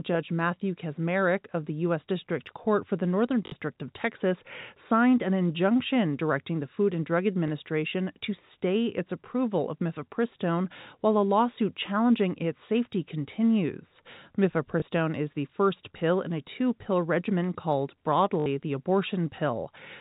Judge Matthew Kacsmaryk of the U.S. District Court for the Northern District of Texas signed an injunction directing the Food and Drug Administration to stay its approval of mifepristone while a lawsuit challenging its safety continues. Mifepristone is the first pill in a two pill regimen called broadly the abortion pill.